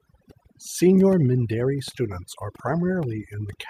Senior Mindarie students are primarily in the